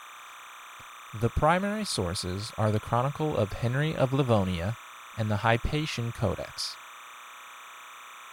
The primary sources are the Chronicle of Henry of Livonia and Hypatian Codex.